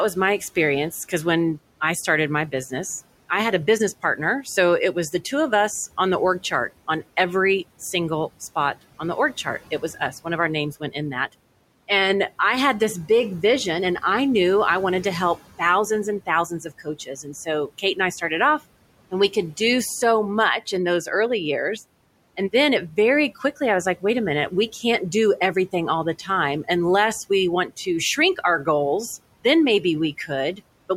was my experience because when I started my business, I had a business partner. So it was the two of us on the org chart on every single spot on the org chart. It was us. One of our names went in that. And I had this big vision and I knew I wanted to help thousands and thousands of coaches. And so Kate and I started off and we could do so much in those early years. And then it very quickly, I was like, wait a minute, we can't do everything all the time unless we want to shrink our goals. Then maybe we could, but